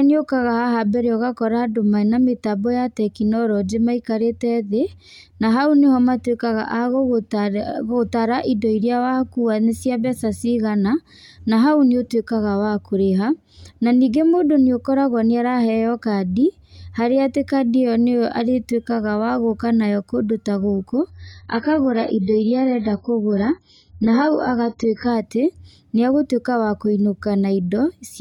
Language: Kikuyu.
nĩ ũkaga haha mbere ũgakora andũ mena mĩtambo ya tekinoronjĩ maikarĩte thĩ, na hau nĩho matuĩkaga a gũtara indo irĩa wakua nĩ cia mbeca cigana, na hau nĩ ũtuĩkaga wa kũrĩha. Na ningĩ mũndũ nĩ ũkoragwo nĩ araheo kandi, harĩa atĩ kandi ĩyo nĩ arĩtuĩkaga wa gũka nayo kũndũ ta gũkũ. Akagũra indo irĩa arenda kũgũra na hau agatuĩka atĩ nĩ ekũinũka na indo